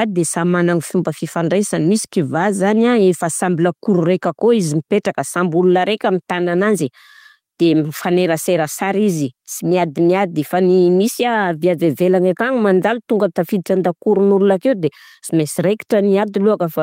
de samy managny fomba fifandraisany, misy kivà zany a efa samby lakoro araiky akao izy mipetraka, samby olona raika mitana ananjy, de mifanerasera sara izy, sy miadiady fa ny misy a de avy ivelany akagny mandalo tonga tafiditra an-dakoron'ol akeo de sy mainsy raikitra ny ady lohaka fa